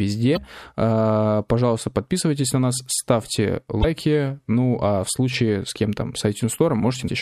везде. Пожалуйста, подписывайтесь на нас, ставьте лайки. Ну, а в случае с кем то с iTunes Store можете